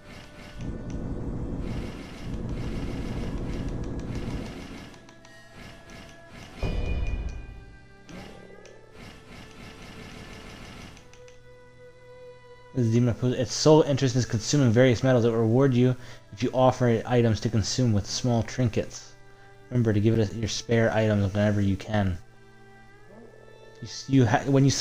It's so interesting it's consuming various metals that reward you if you offer items to consume with small trinkets. Remember to give it your spare items whenever you can. You, you when you